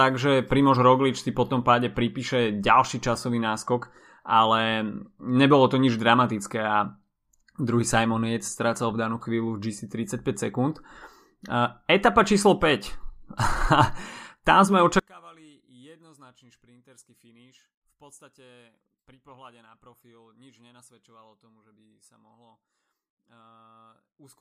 tak, že Primož Roglič si potom páde pripíše ďalší časový náskok, ale nebolo to nič dramatické a Druhý Simon Yates strácal v danú chvíľu v GC 35 sekúnd. Etapa číslo 5. Tam sme očakávali jednoznačný šprinterský finish. V podstate pri pohľade na profil nič nenasvedčovalo tomu, že by sa mohlo uh,